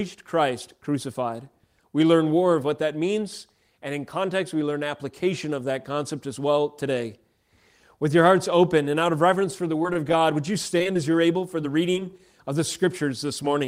preached Christ crucified. We learn more of what that means, and in context, we learn application of that concept as well today. With your hearts open and out of reverence for the Word of God, would you stand as you're able for the reading of the scriptures this morning.